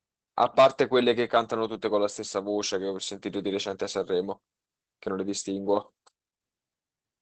A parte quelle che cantano tutte con la stessa voce che ho sentito di recente a Sanremo, che non le distinguo.